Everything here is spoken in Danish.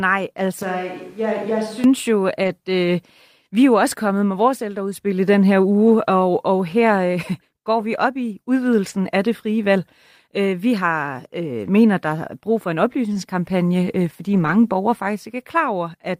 nej. Altså, jeg, jeg synes jo, at øh, vi er jo også kommet med vores ældreudspil i den her uge, og, og her øh, går vi op i udvidelsen af det frie valg. Øh, vi har øh, mener, der er brug for en oplysningskampagne, øh, fordi mange borgere faktisk ikke er klar over, at